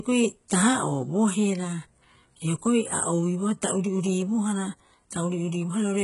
hioko'i taha'oo bo hera. Hioko'i a ouibohara ta uru'uribohara- ta uri'uriibohara roo'ore